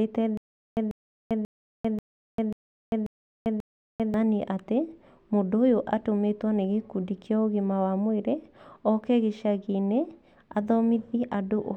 kuonania atĩ mũndũ ũyũ atũmĩtwo nĩ gĩkundi kĩa ũgima wa mwĩrĩ, oke gĩcagi-inĩ athomithie andũ